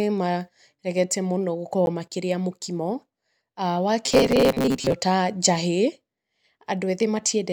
maregete mũno gũkorwo makĩrĩa mũkimo. Wa kerĩ nĩ iro ta njahĩ, andũ ethĩ matiendete